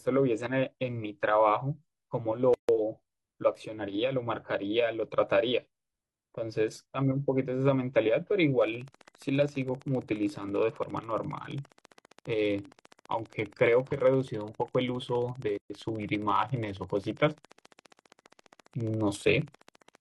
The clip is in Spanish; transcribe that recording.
esto lo viesen en, en mi trabajo, ¿cómo lo, lo accionaría, lo marcaría, lo trataría? Entonces cambia un poquito esa mentalidad, pero igual sí la sigo como utilizando de forma normal, eh, aunque creo que he reducido un poco el uso de subir imágenes o cositas, no sé,